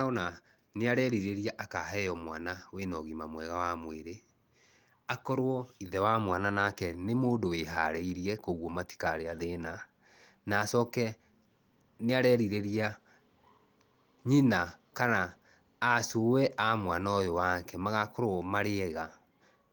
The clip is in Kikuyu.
arona nĩ arerirĩria akaheo mwana wĩna ũgima mwega wa mwĩrĩ, akorwo ithe wa mwana nake nĩ mũndũ wĩharĩirie kũguo matikarĩa thĩna. Na acoke, nĩ arerirĩria nyina kana aa cũe a mwana ũyũ wake, magakorwo marĩ eega